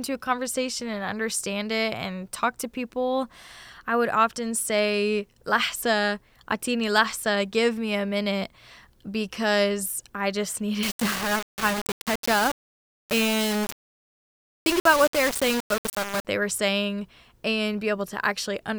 to a conversation and understand it and talk to people. I would often say, Lahza, Atini Lahza, give me a minute because I just needed to have time to catch up and think about what they were saying, focus on what they were saying, and be able to actually